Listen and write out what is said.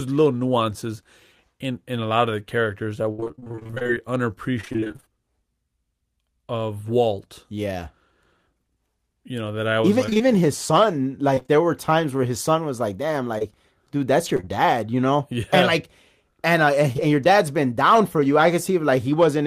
was little nuances in in a lot of the characters that were, were very unappreciative of Walt. Yeah. You know that I was even like, even his son. Like there were times where his son was like, "Damn, like, dude, that's your dad," you know. Yeah. And like, and uh, and your dad's been down for you. I can see if, like he wasn't